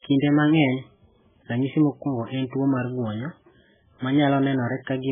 Kinde mang'eny, ranyisi mokwongo en tuwo mar gwonyo, manyalo nenore ka